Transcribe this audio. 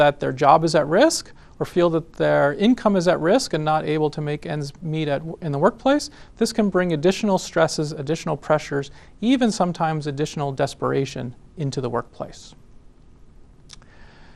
that their job is at risk or feel that their income is at risk and not able to make ends meet at, in the workplace, this can bring additional stresses, additional pressures, even sometimes additional desperation into the workplace.